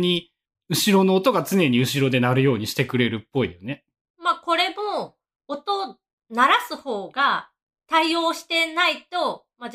に、後ろの音が常に後ろで鳴るようにしてくれるっぽいよね。まあ、これも、音、鳴らす方が対応してないと、まあ、